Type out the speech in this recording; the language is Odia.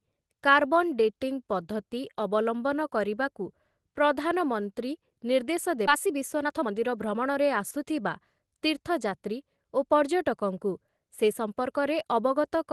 କାର୍ବନ ଡେଟିଂ ପଦ୍ଧତି ଅବଲମ୍ବନ କରିବାକୁ ପ୍ରଧାନମନ୍ତ୍ରୀ ନିର୍ଦ୍ଧେଶ ଦେବା କାଶୀ ବିଶ୍ୱନାଥ ମନ୍ଦିର ଭ୍ରମଣରେ ଆସୁଥିବା ତୀର୍ଥଯାତ୍ରୀ ଓ ପର୍ଯ୍ୟଟକଙ୍କୁ ସେ ସଂପର୍କରେ ଅବଗତ